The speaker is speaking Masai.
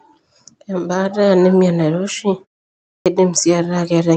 Embaata eanemia nairoshi keidim sii ataa keeta